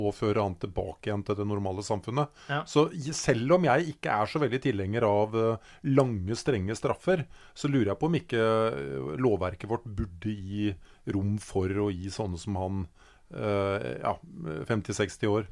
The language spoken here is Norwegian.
føre han tilbake igjen til det normale samfunnet. Ja. Så selv om jeg ikke er så veldig tilhenger av eh, lange, strenge straffer, så lurer jeg på om ikke eh, lovverket vårt burde gi rom for å gi sånne som han ja, 50-60 år.